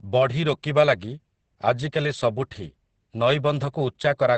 ବଢ଼ି ରୋକିବା ଲାଗି, ଆଜିକାଲି ସବୁଠି, ନଈବନ୍ଧକୁ ଉଚ୍ଚା